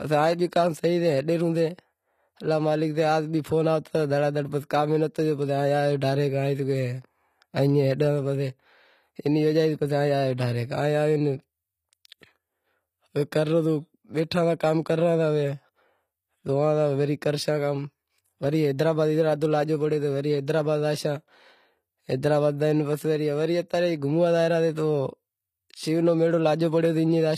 پسے آز بھی کام صحیح سے ہلی رہیوں سے، الا مالک سے، آز بھی کام آوتا دہڑا دہڑ، کام انی وجہ سیں پسے آیا ڈائریکٹ۔ بیٹھا ساں کام کرنڑو سے تو زوئاں تا وری کرشاں کام وری حیدرآباد دہیندہو لاگیو پڑیو وری حیدرٓباد زاشاں۔ حیدرآباد زائے پسے اتا رے گھوموا زائے رہیا تو شو رو میڑو لاگیو پڑوتو ایئں